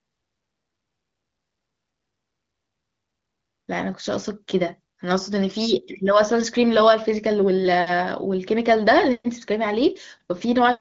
لا انا كنتش اقصد كده انا اقصد ان في اللي هو سان سكرين اللي هو الفيزيكال وال والكيميكال ده اللي انت بتتكلمي عليه وفي نوع